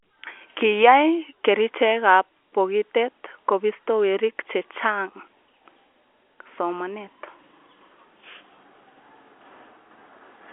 kiyae kerichekab pokitet kobisto werik che chang somanet